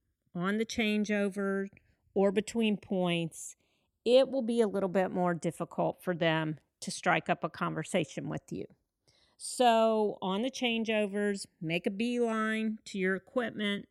on the changeover or between points, it will be a little bit more difficult for them to strike up a conversation with you. So, on the changeovers, make a beeline to your equipment